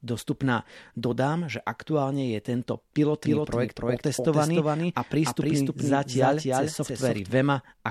dostupná. Dodám, že aktuálne je tento pilotný projekt otestovaný a prístupný zatiaľ cez softvery Vema a